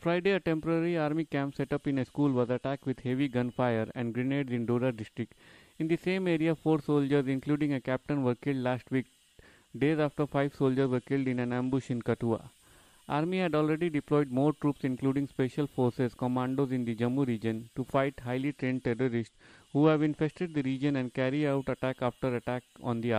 Friday, a temporary army camp set up in a school was attacked with heavy gunfire and grenades in Doda district. In the same area, four soldiers, including a captain, were killed last week, days after five soldiers were killed in an ambush in Kathua. Army had already deployed more troops including special forces commandos in the Jammu region to fight highly trained terrorists who have infested the region and carry out attack after attack on the